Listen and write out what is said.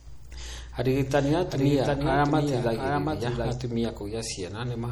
Arigitani na atumia arĩa mateithagĩrĩria atumia kũgĩa ciana nĩ